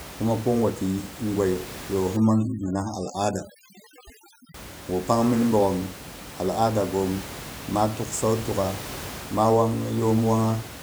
kuma kogwaki goi hi man ginas al'ada. To pang mɨn bogghom al'adagoom, maa tuk səu tuk'a maa wang yoom wangnga,